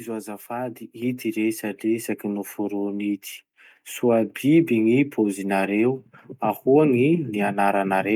azafady ity resadresaky noforony ity: Soa biby gny pozinareo; Ahoa gny nianaranareo